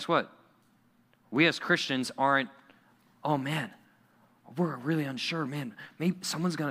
what? We as Christians aren't, oh man, we're really unsure, man, maybe someone's going